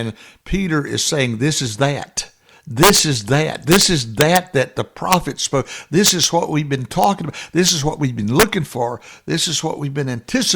Peter is saying, This is that. This is that. This is that that the prophet spoke. This is what we've been talking about. This is what we've been looking for. This is what we've been anticipating.